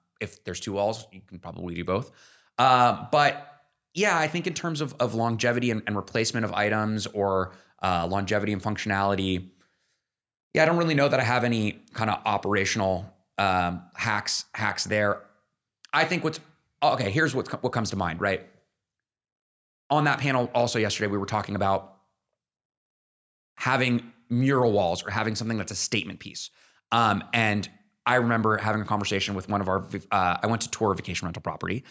if there's two walls, you can probably do both. Uh, but yeah, I think in terms of, of longevity and, and replacement of items or uh, longevity and functionality, yeah, I don't really know that I have any kind of operational um, hacks hacks there. I think what's okay. Here's what what comes to mind. Right on that panel also yesterday, we were talking about having mural walls or having something that's a statement piece. Um, and I remember having a conversation with one of our. Uh, I went to tour a vacation rental property